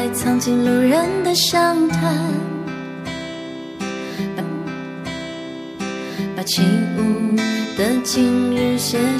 藏进路人的详谈，把起舞的今日写